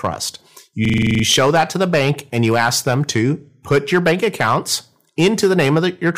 trust. You show that to the bank and you ask them to put your bank accounts into the name of the, your